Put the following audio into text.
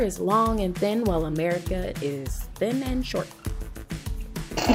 is long and thin, while America is thin and short.